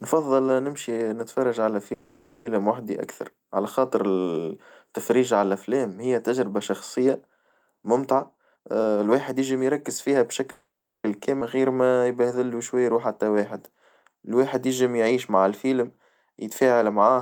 نفظل نمشي نتفرج على فيلم وحدي أكثر، على خاطر التفريج على الأفلام هي تجربة شخصية ممتعة الواحد يجم يركز فيها بشكل كامل من غير ما يبهدل له شوية روح حتى واحد الواحد ينجم يعيش مع الفيلم يتفاعل معه